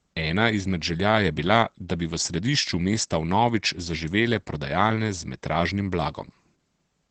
Ena izmed želja je bila, da bi v središču mesta vnovič zaživele prodajalne z metražnim blagom.